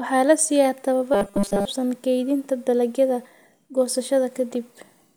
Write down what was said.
Waxa la siiyaa tababar ku saabsan kaydinta dalagyada goosashada ka dib.